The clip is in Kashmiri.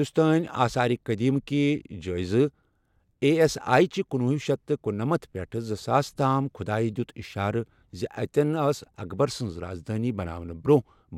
ہندوستٲنۍ آثارِ قدیمہٕ كہِ جٲیزٕ اے ایس آے چہِ کنوُہ شیٚتھ کُنٛنمتھ پیٹھٕ زٕ ساس تام خُدایہ دِیت اِشارٕ زِ اتٮ۪ن ٲس اكبر سٕنٛدۍ رازدٲنۍ بناونہٕ برٛونٛہہ